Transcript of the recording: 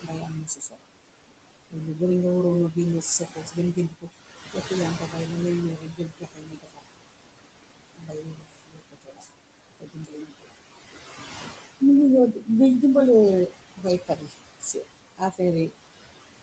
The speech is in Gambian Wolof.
Mbay am na si solo. Tay lu bari loo waroon génnee sa poos dem jëndi ko fekk yaaŋ ko bay, dangay ñów rekk joxe, ñu defar ko. Mbay yoo moom yokkute la moom, te dimbal na góor. Mun na yàgg buñ dimbalee baykat yi ci afeeri